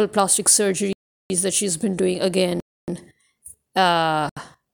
plastic surgeries that she's been doing again uh,